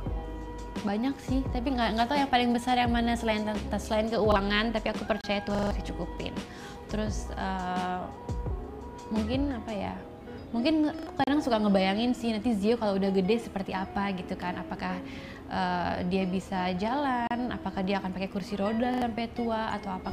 banyak sih tapi nggak nggak tahu yang paling besar yang mana selain selain keuangan tapi aku percaya Tuhan pasti cukupin terus uh, mungkin apa ya mungkin aku kadang suka ngebayangin sih nanti Zio kalau udah gede seperti apa gitu kan apakah uh, dia bisa jalan apakah dia akan pakai kursi roda sampai tua atau